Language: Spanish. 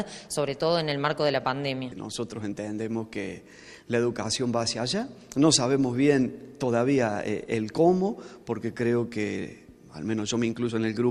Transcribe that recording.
sobre todo en el marco de la pandemia. Nosotros entendemos que la educación va hacia allá, no sabemos bien todavía eh, el cómo, porque creo que, al menos yo me incluyo en el